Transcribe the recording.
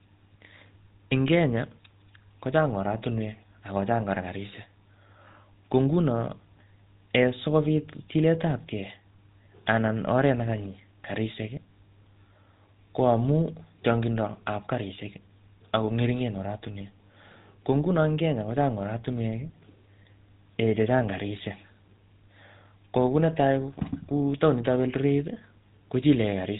Eng Kenya, kochang oratunwek, akochang kora karishek. Ko nguno, um sikobit chiletapkey, anan oret ne kanyi karishek, ko amu changindo ap karishek, ako ngeringen oratunwek. Ko nguno eng Kenya, kochang oratunwek um che chang karishek. Ko ku netai, kou taunitab Eldoret, kojilekey karishek